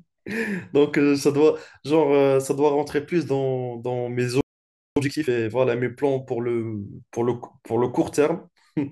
Donc, euh, ça doit, genre, euh, ça doit rentrer plus dans, dans mes objectifs et voilà, mes plans pour le, pour le, pour le court terme,